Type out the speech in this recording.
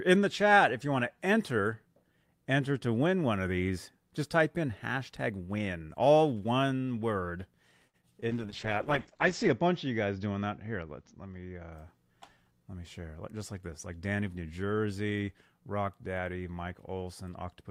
in the chat, if you want to enter, enter to win one of these, just type in hashtag win, all one word, into the chat. Like I see a bunch of you guys doing that. Here, let's let me uh, let me share just like this like danny of new jersey rock daddy mike olson octopus